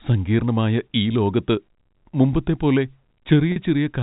സങ്കീർണ്ണമായ ഈ ലോകത്ത് മുമ്പത്തെ പോലെ ചെറിയ ചെറിയ